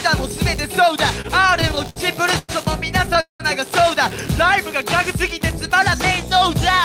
ダも全てそうだ R もチプルソも皆様がそうだライムがギャグすぎてつまらねえノーダ